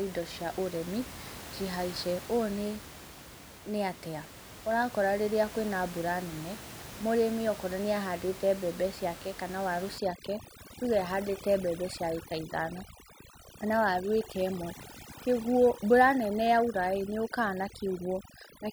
indo cia ũrĩmi cihaice. Ũũ nĩ atĩa? Ũrakora rĩrĩa kwĩna mbura nene mũrĩmi okorwo nĩ ahandĩte mbembe ciake kana waru ciake, tũge ahandĩte mbembe cia acre ithano kana waru acre imwe, mbura nene yaura nĩ yũkaga na kĩguũ na